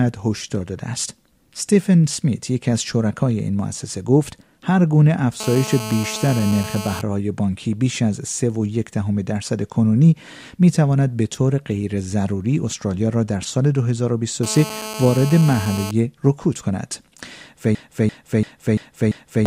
هشدار داده است ستیفن سمیت یکی از شرکای این مؤسسه گفت هر گونه افزایش بیشتر نرخ بهرهای بانکی بیش از 3.1 دهم درصد کنونی میتواند به طور غیر ضروری استرالیا را در سال 2023 وارد مرحله رکود کند. وی